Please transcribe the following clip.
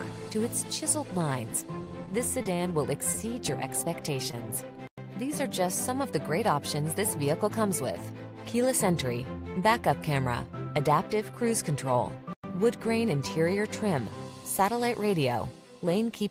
to its chiseled lines, this sedan will exceed your expectations. These are just some of the great options this vehicle comes with. Keyless entry, backup camera, adaptive cruise control, wood grain interior trim, satellite radio, lane keeping